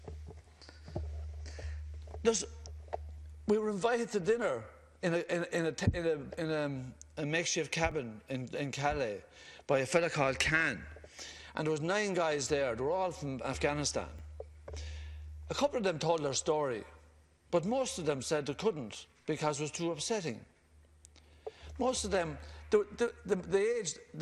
There's, we were invited to dinner in a, in, in a, in a, in a, um, a, makeshift cabin in, in Calais by a fella called Can. And there was nine guys there. They were all from Afghanistan. A couple of them told their story, but most of them said they couldn't because it was too upsetting. Most of them, the, the, the, the age, the